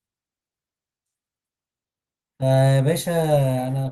آه يا باشا انا